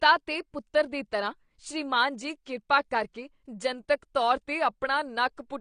ਤੇ ਪੁੱਤਰ ਦੀ ਤਰ੍ਹਾਂ, ਸ੍ਰੀਮਾਨ ਜੀ , ਕਿਰਪਾ ਕਰਕੇ ਜਨਤਕ ਤੌਰ 'ਤੇ ਆਪਣਾ ਨੱਕ